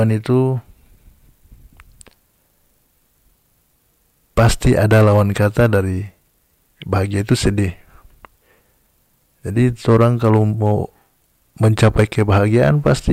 itu pasti ada lawan kata dari bahagia itu sedih jadi torang kalu mau mencapai kebahagiaan pasti